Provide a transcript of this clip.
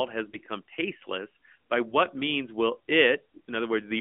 has become tasteless by what means will it in other words the